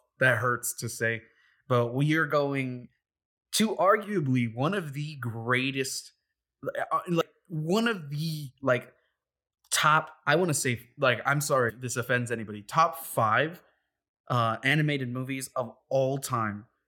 that hurts to say. But we are going to arguably one of the greatest, uh, like one of the like top. I want to say, like, I'm sorry if this offends anybody. Top five uh, animated movies of all time